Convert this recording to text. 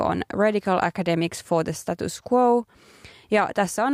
on Radical Academics for the Status Quo. Ja tässä on